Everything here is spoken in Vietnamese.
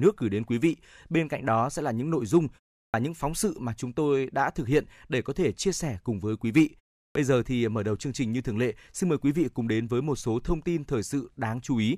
nước gửi đến quý vị. Bên cạnh đó sẽ là những nội dung và những phóng sự mà chúng tôi đã thực hiện để có thể chia sẻ cùng với quý vị. Bây giờ thì mở đầu chương trình như thường lệ, xin mời quý vị cùng đến với một số thông tin thời sự đáng chú ý